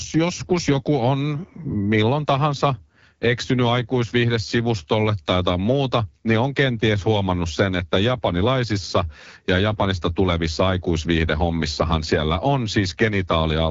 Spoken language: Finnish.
joskus joku on milloin tahansa – eksynyt aikuisvihdesivustolle tai jotain muuta, niin on kenties huomannut sen, että japanilaisissa ja Japanista tulevissa aikuisviihdehommissahan siellä on siis genitaalialueet.